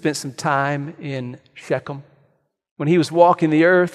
spent some time in Shechem. When he was walking the earth,